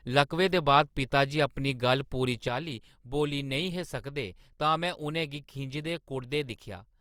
लकवे दे बाद पिता जी अपनी गल्ल पूरी चाल्ली बोल्ली नेईं हे सकदे तां में उ'नें गी खिंझदे-कुढ़दे दिक्खेआ।